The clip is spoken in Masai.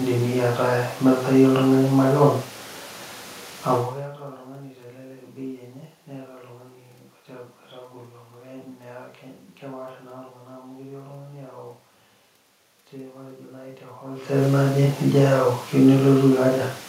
indiim iyie ataa imirta iyie makewon neetai oltung'ani lomirita enenye amu kepaasha iltung'anak amu ketii oltung'ani oyau te holesale naje nikiyau eyieu nelotu aikaja